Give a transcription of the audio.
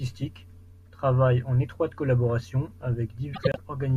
artistique travaille en étroite collaboration avec diverses